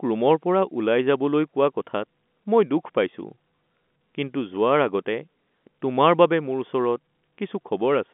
ৰুমৰ পৰা ওলাই যাবলৈ কোৱা কথাত মই দুখ পাইছো, কিন্তু যোৱাৰ আগতে তোমাৰ বাবে মোৰ ওচৰত কিছু খবৰ